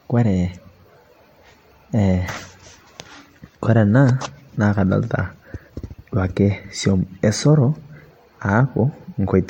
kore anaa naa kadolitaa duake suom esoroo aaku